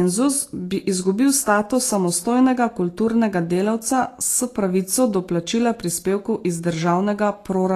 cenzus, bi izgubil status samostojnega kulturnega delavca s pravico do plačila prispevkov iz državnega